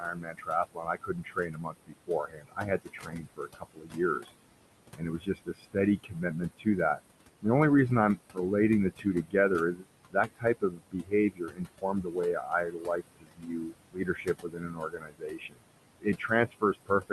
Ironman triathlon, I couldn't train a month beforehand. I had to train for a couple of years. And it was just a steady commitment to that the only reason I'm relating the two together is that type of behavior informed the way I like to view leadership within an organization. It transfers perfectly.